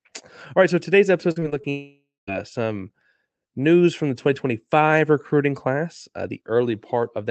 All right, so today's episode is going to be looking uh, some news from the 2025 recruiting class, uh, the early part of